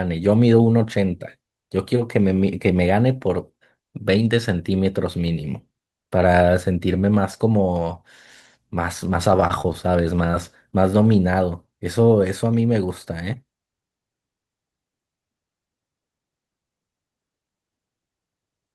gane. Yo mido uno ochenta, Yo quiero que me, mi- que me gane por 20 centímetros mínimo, para sentirme más como, más, más abajo, ¿sabes? Más, más dominado. Eso, eso a mí me gusta, ¿eh?